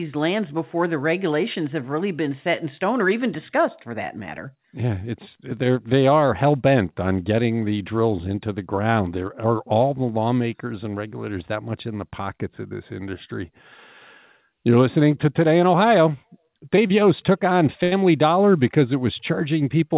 these lands before the regulations have really been set in stone or even discussed for that matter. Yeah, it's they're they are hell bent on getting the drills into the ground. There are all the lawmakers and regulators that much in the pockets of this industry. You're listening to Today in Ohio. Dave Yost took on Family Dollar because it was charging people